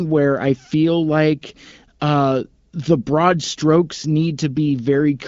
where I feel like uh, the broad strokes need to be very